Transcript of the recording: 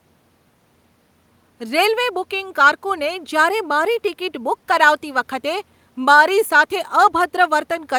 railway booking કારકુને જ્યારે મારી ટિકિટ બુક કરાવતી વખતે મારી સાથે અભદ્ર વર્તન